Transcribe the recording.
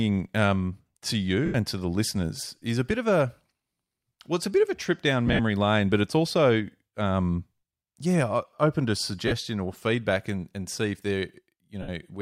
bringing um, to you and to the listeners is a bit of a well, it's a bit of a trip down memory lane, but it's also, um, yeah, open to suggestion or feedback and, and see if there, you know, we